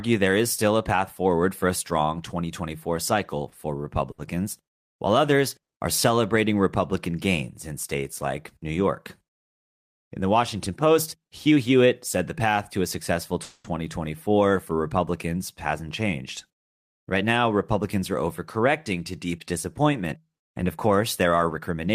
there is still a path forward for a strong 2024 cycle for Republicans, while others are celebrating Republican gains in states like New York. In the Washington Post, Hugh Hewitt said the path to a successful 2024 for Republicans hasn't changed. Right now, Republicans are overcorrecting to deep disappointment and of course, there are recriminations